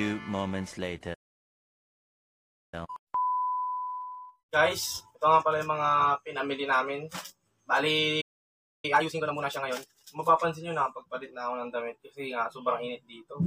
moments later. Guys, ito nga pala yung mga pinamili namin. Bali, ayusin ko na muna siya ngayon. Mapapansin nyo, pagpalit na ako ng damit kasi nga sobrang init dito.